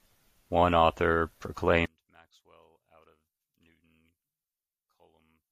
One author proclaimed, "Maxwell - Out of Newton, Coulomb